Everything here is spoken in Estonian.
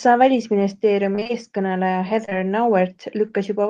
välisministeeriumi eestkõneleja Heather Nauert lükkas juba